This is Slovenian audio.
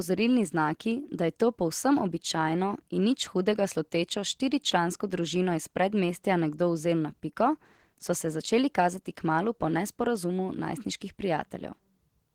opozorilni znaki, da je to povsem običajno in nič hudega slutečo štiričlansko družino iz predmestja nekdo vzel na piko, so se začeli kazati kmalu po nesporazumu najstniških prijateljev.